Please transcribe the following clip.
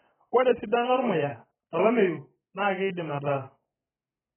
Ore esidano ormuya tolameyu NAA kidim ataa